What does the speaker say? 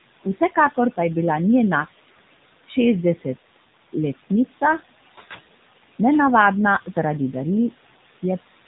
Vsekakor pa je bila njena šestdesetletnica nenavadna zaradi daril, ki je